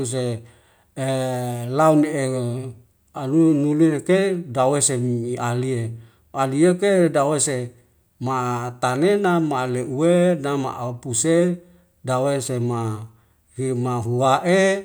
se e lau ne'eu alulun mulie ke dawese mi alie alieke dawese ma tanena ma'ale uwe nama'au puse dawese ma hiu mahuwa'e